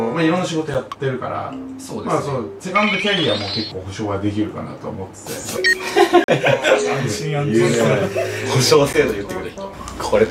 まあいろんな仕事やってるからそうです、ね、まあそうセカンドキャリアも結構保証はできるかなと思ってて安心安心保証制度言ってくれこれ